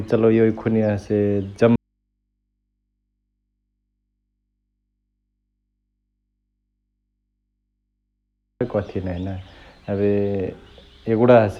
भुइचलावा एवैक खुनिया हसे जम्मै कथी नाही ना । एबे एगुडा हसे